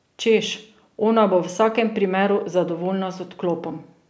Češ, ona bo v vsakem primeru zadovoljna z odklopom.